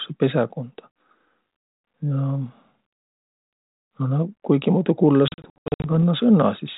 kuklasõpesäkunda ja nä kuigimuudu kullõsõq tuu kuninganna sis